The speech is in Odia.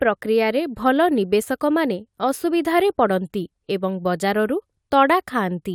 ପ୍ରକ୍ରିୟାରେ ଭଲ ନିବେଶକମାନେ ଅସୁବିଧାରେ ପଡ଼ନ୍ତି ଏବଂ ବଜାରରୁ ତଡ଼ା ଖାଆନ୍ତି ।